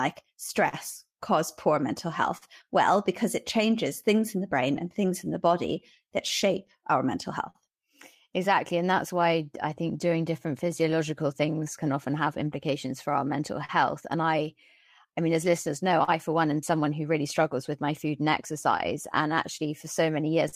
like stress cause poor mental health? Well, because it changes things in the brain and things in the body that shape our mental health. Exactly. And that's why I think doing different physiological things can often have implications for our mental health. And I, I mean, as listeners know, I, for one, am someone who really struggles with my food and exercise. And actually, for so many years,